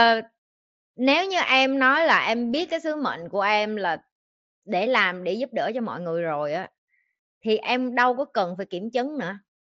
nếu như em nói là em biết cái sứ mệnh của em là để làm để giúp đỡ cho mọi người rồi á thì em đâu có cần phải kiểm chứng nữa